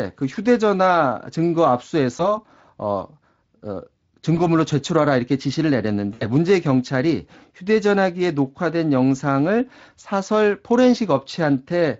그 휴대전화 증거 압수해서 어, 어 증거물로 제출하라 이렇게 지시를 내렸는데 문제 경찰이 휴대전화기에 녹화된 영상을 사설 포렌식 업체한테